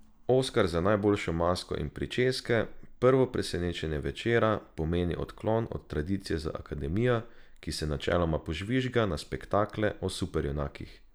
Oskar za najboljšo masko in pričeske, prvo presenečenje večera, pomeni odklon od tradicije za Akademijo, ki se načeloma požvižga na spektakle o superjunakih.